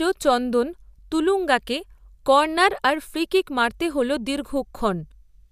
চন্দন তুলুঙ্গাকে কর্নার আর ফ্রিকিক মারতে হল দীর্ঘক্ষণ